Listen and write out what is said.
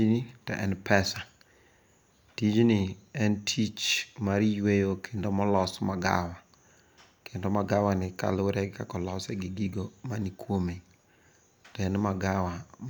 tijni te en pesa. Tijni en tich mar yueyo kendo molos magawa. Kendo magawani kaluwore gi kaka olose gi gigo manikwome, en magawa